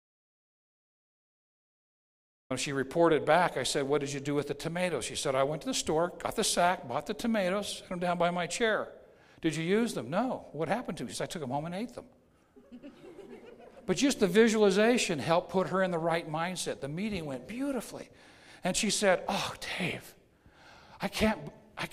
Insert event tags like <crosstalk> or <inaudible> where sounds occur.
When she reported back, I said, What did you do with the tomatoes? She said, I went to the store, got the sack, bought the tomatoes, set them down by my chair. Did you use them? No. What happened to me? She said, I took them home and ate them. <laughs> but just the visualization helped put her in the right mindset. The meeting went beautifully. And she said, Oh, Dave, I can't, I